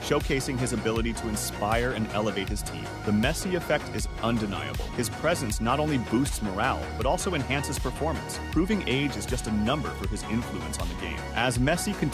showcasing his ability to inspire and elevate his team. The Messi effect is undeniable. His presence not only boosts morale, but also enhances performance. Proving age is just a number for his influence on the game. As Messi